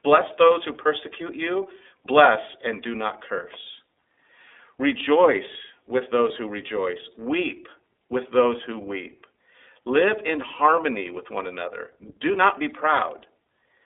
Bless those who persecute you, bless and do not curse. Rejoice with those who rejoice, weep with those who weep. Live in harmony with one another. Do not be proud.